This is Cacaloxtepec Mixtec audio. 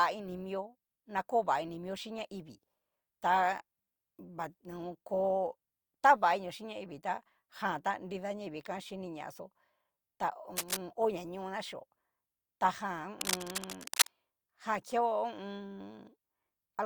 va inimio, nakovaini mio mchín ñaivii, ta va kó tavainio xhín ñaivii tá jan ta nida ñaivii kan xhini ñaxó a ho o on. ho ñañoná xhió, ta jan hu u un. jan keo hu u un.